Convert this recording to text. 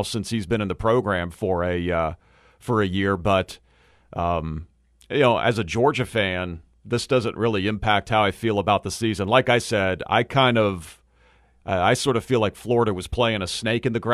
since he's been in the program for a uh, for a year. But um, you know, as a Georgia fan, this doesn't really impact how I feel about the season. Like I said, I kind of. I sort of feel like Florida was playing a snake in the